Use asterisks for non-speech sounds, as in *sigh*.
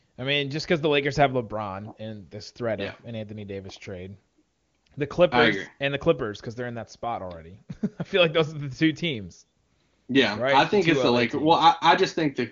I mean, just because the Lakers have LeBron and this threat yeah. of an Anthony Davis trade, the Clippers and the Clippers because they're in that spot already. *laughs* I feel like those are the two teams. Yeah, right? I think the it's the Lakers. Teams. Well, I, I just think the